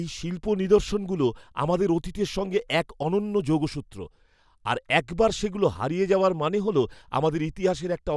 এই শিল্প নিদর্শনগুলো আমাদের অতীতের সঙ্গে এক অনন্য যোগসূত্র, আর একবার সেগুলো হারিয়ে যাওয়ার মানে হল আমাদের ইতিহাসের একটা